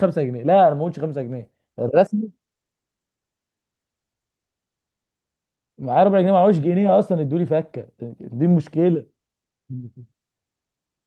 5 جنيه لا انا ما قلتش 5 جنيه الرسمي معايا 4 جنيه معوش جنيه اصلا ادولي فكه دي مشكله